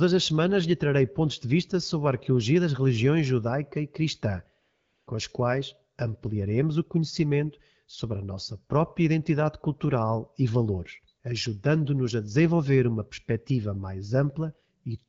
Todas as semanas lhe trarei pontos de vista sobre a arqueologia das religiões judaica e cristã, com as quais ampliaremos o conhecimento sobre a nossa própria identidade cultural e valores, ajudando-nos a desenvolver uma perspectiva mais ampla e